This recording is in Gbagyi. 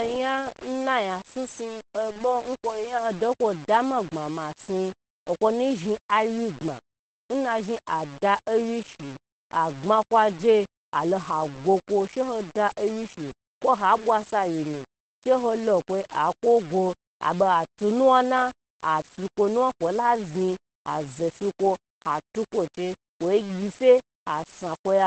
Onya n na nya snusnu obo n konya n kodama gbma masnu akonu zhni awyegbma n na zhni adaawye shi agbma kwaje halo hago kwo shi hoda awyeshi koi ha bo sawyenu she holokoi ako go habe hatu nuwmuna afiko nuwmu kola vin a tuko chai kugyefe ha snukoya